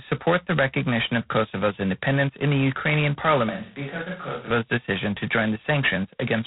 support the recognition of Kosovo's independence in the Ukrainian parliament because of Kosovo's decision to join the sanctions against